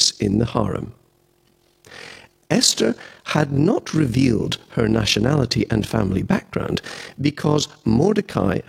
in the harem. Esther had not revealed her nationality and family background because Mordecai